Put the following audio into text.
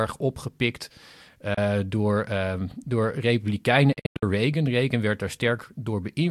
erg opgepikt eh, door, ehm, door Republikeinen en door Reagan. Reagan werd daar sterk door